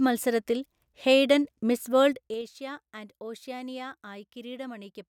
മത്സരത്തിൽ Hayden miss world Asia and Oceania ആയി കിരീടമണിയിക്കപ്പെട്ടു.